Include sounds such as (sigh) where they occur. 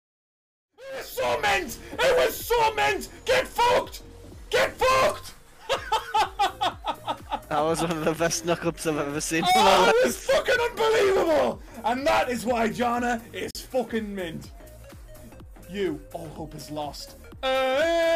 that's fucking mint. meant. It was so meant! It was so meant! Get fucked! Get fucked! (laughs) that was one of the best knuckles I've ever seen. Oh, that was fucking unbelievable! And that is why Janna is fucking mint you, all hope is lost. And